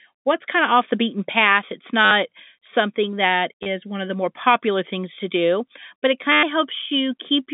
what's kind of off the beaten path. It's not something that is one of the more popular things to do, but it kind of helps you keep